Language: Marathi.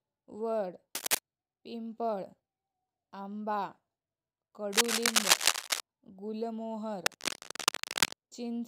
वड पिंपळ आंबा कडुलिंब गुलमोहर चिंच